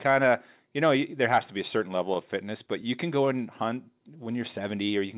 kind of you know you, there has to be a certain level of fitness but you can go and hunt when you're 70 or you can